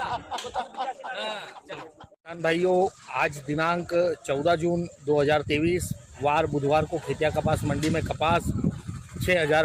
भाइयों आज दिनांक 14 जून 2023 वार बुधवार को खेतिया कपास मंडी में कपास छः हज़ार